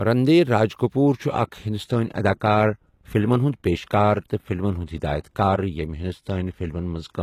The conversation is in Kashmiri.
رندھیر راج كپوُر چھٗ اكھ ہِندوستٲنہِ اداكار، فِلمن ہٗند پیشكار تہِ فِلمن ہٗند ہدایتكار ییمہِ ہِندوستٲنہِ فِلمن منز